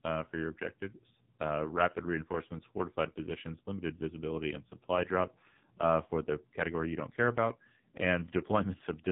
uh, for your objectives. Uh, rapid reinforcements, fortified positions, limited visibility, and supply drop uh, for the category you don't care about, and deployments of